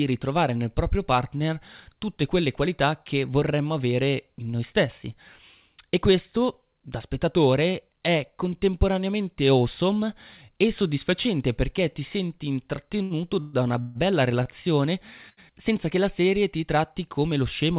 ritrovare nel proprio partner tutte quelle qualità che vorremmo avere in noi stessi. E questo, da spettatore, è contemporaneamente awesome e soddisfacente perché ti senti intrattenuto da una bella relazione senza che la serie ti tratti come lo scemo